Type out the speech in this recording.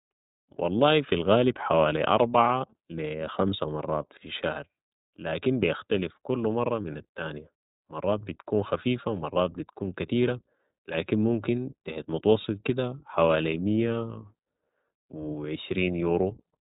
والله في الغالب حوالي أربعة لي خمسة مرات في الشهر، لكن بتختلف كل مرة من التاني. مرات بتكون خفيفة و مرات بتكون كتيرة، لكن ممكن تحت متوسط كدة حوالي مية و عشرين يورو